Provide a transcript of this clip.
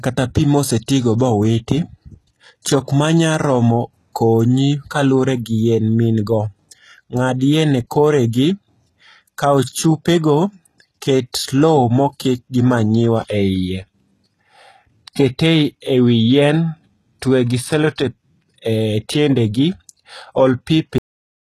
kata pii mosetigo bowiti. Chok manyaromo konyi kaluore gi yien miingo. Ng'ad yien e kore gi. Kau chupe go, ket lowo mokik gi manyiwa eiye. Kete ewi yien, twe gi cellotape e tiendegi, ol pii pile